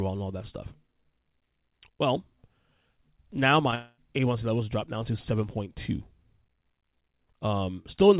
and all that stuff. Well, now my A1C levels dropped down to seven point two. Um, still in